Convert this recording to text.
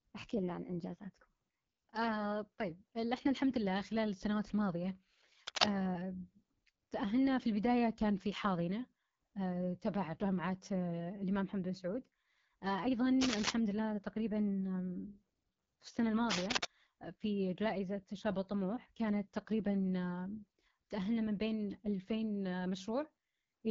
احكي لنا عن إنجازاتكم آه طيب احنا الحمد لله خلال السنوات الماضية آه تأهلنا في البداية كان في حاضنة آه تبع جامعة آه الإمام محمد بن سعود آه أيضا الحمد لله تقريبا في السنة الماضية آه، في جائزة شاب الطموح كانت تقريبا تأهلنا من بين 2000 آه، مشروع